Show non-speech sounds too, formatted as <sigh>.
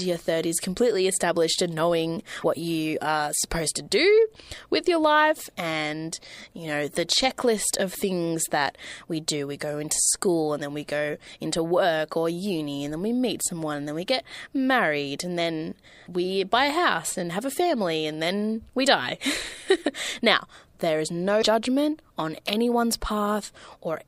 your 30s completely established and knowing what you are supposed to do with your life and you know the checklist of things that we do we go into school and then we go into work or uni and then we meet someone and then we get married and then we buy a house and have a family and then we die <laughs> now there is no judgment on anyone's path or